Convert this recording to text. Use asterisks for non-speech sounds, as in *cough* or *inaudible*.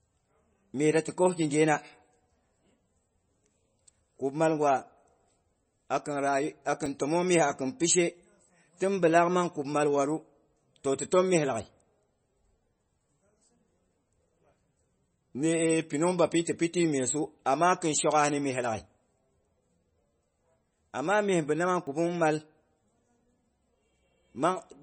mye da ti koh ki ghena. Kubmal gwa a kin ra- akin tomong mye a kin pishe tinbilaak mang kubmal waru, toh ti tom myehi laghai *noise* ni e pinung bapi to pin de kyogha ni mye lagghaiyu. Amma ti pikin shogha myes laghai amma mye bina mang kubung mal mang